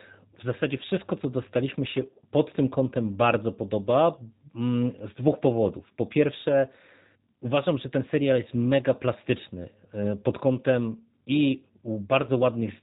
w zasadzie wszystko, co dostaliśmy się pod tym kątem bardzo podoba mm, z dwóch powodów. Po pierwsze, uważam, że ten serial jest mega plastyczny e, pod kątem i bardzo ładnych